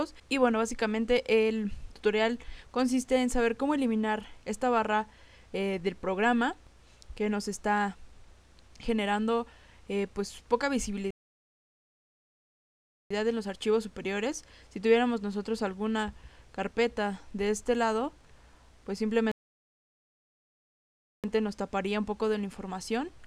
Y bueno, básicamente el tutorial consiste en saber cómo eliminar esta barra eh, del programa que nos está generando eh, pues poca visibilidad en los archivos superiores. Si tuviéramos nosotros alguna carpeta de este lado, pues simplemente nos taparía un poco de la información